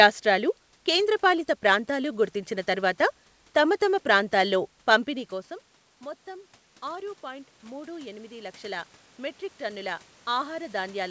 రాష్ట్రాలు, కేంద్ర పాలిత ప్రాంతాలు గుర్తించిన తర్వాత, తమతమ ప్రాంతాల్లో పంపిణీీకోసం మొత్తం ఆరు పాయింట్ మూడు ఎనిమిది లక్షల మెట్రిక్ టన్నుల ఆహార ధాన్యాలను